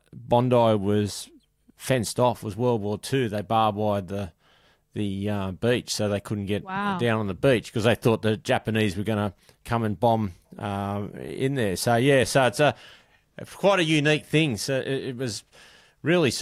Bondi was fenced off was World War Two. They barbed wired the the uh, beach so they couldn't get wow. down on the beach because they thought the Japanese were going to come and bomb um, in there. So yeah, so it's a quite a unique thing. So it, it was really